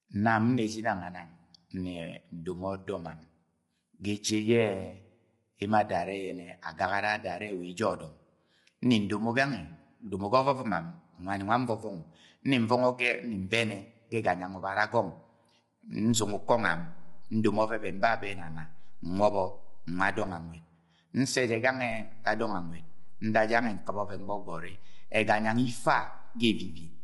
Nneje ga inangonang, nni ndomo ọdọmam ga eje yẹ emo adoro are, agagara adoro are wa aje ọdọm. Nni ndomo gange, domo ga ọvọ vọmam nwani nwa nvọvọngọ. Nni nvọngọ nvẹnẹ ga ẹganyana ubaraagọng nsingẹ ukọngọnam, ndomo ọvẹvẹn babẹ ẹnana nwọbọ nwa dọnga nwẹd, nsẹ je gangẹ ga dọng a nwẹd, nda je gange, nkɨp ọvẹvẹn gbọgbọri, ẹganyang ifa ga evivi,